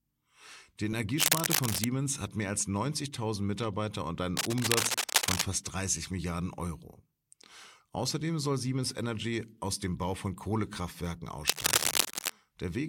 Die Energiesparte von Siemens hat mehr als 90.000 Mitarbeiter und einen Umsatz von fast 30 Milliarden Euro. Außerdem soll Siemens Energy aus dem Bau von Kohlekraftwerken aussteigen. Der Weg